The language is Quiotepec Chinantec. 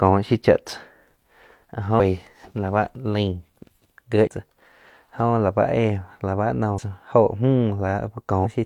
kó shiu chá tzá áh jóh cuig la báh nain gie tzá áh jo la bá éh nóh tsá óh mjuhh la bá úh có shiu